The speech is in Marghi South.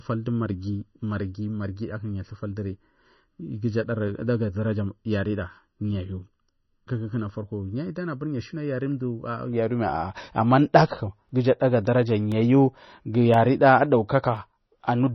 marghi marghi marghi daku ku uju adagari damja yu kuma da shuna yari mdu mai ama unda ku ifu yu ayu ku ifu ahur daukaka anu